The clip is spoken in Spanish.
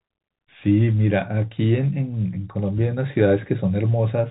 Sí, mira, aquí en, en- en Colombia hay unas ciudades que son hermosas,